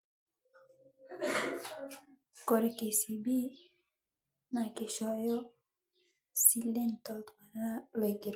Kore kcb naa keishooyo silen toltung'ana loigeroo